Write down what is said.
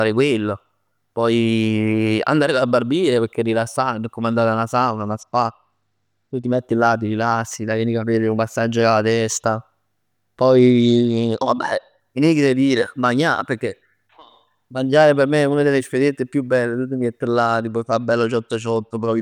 fare quello, poi andare dal barbiere pecchè è rilassante, è come andare 'a 'na sauna, 'a 'na spa, tu ti metti là, ti rilassi, ti tagliano i capelli, 'nu massaggio alla testa. No beh, niente da dire, magnà pecchè. Mangià p' me è una delle esperienze più belle, tu t' miett là, t' può fa bello ciotto ciotto. Provi